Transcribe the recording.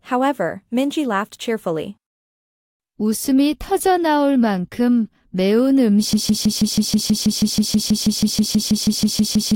However, Minji laughed cheerfully. 웃음이 터져나올 만큼 매운 음식에도